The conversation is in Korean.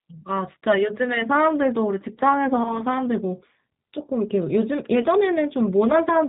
아, 진짜 요즘에 사람들도 우리 직장에서 사람들 뭐 조금 이렇게 요즘 예전에는 좀 모난 사람들